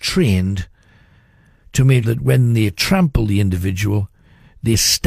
trained to make that when they trample the individual, they